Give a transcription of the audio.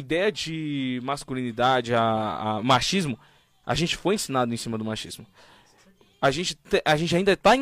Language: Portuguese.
ideia de masculinidade, a, a, machismo, a gente foi ensinado em cima do machismo. A gente, te, a gente ainda está em